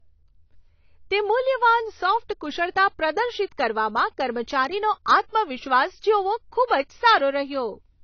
તે મૂલ્યવાન સોફ્ટ કુશળતા પ્રદર્શિત કરવામાં કર્મચારીનો આત્મવિશ્વાસ જોવો, ખૂબ જ સારો રહ્યો.